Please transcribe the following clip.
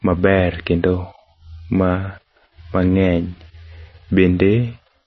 maber, kendo mang'eny. Bende